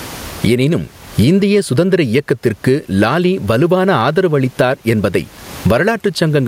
எனினும் இந்திய சுதந்திர இயக்கத்திற்கு லாலீ வலுவான ஆதரவு அளித்தார் என்பதை வரலாற்றுச் சங்கங்கள்